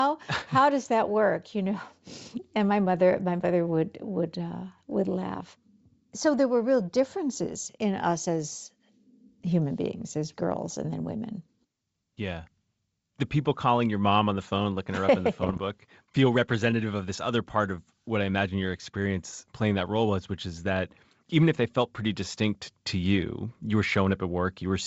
how does that work, you know? And my mother, my mother would would uh, would laugh so there were real differences in us as human beings, as girls and then women. Yeah. The people calling your mom on the phone, looking her up in the phone book, feel representative of this other part of what I imagine your experience playing that role was, which is that even if they felt pretty distinct to you, you were showing up at work, you were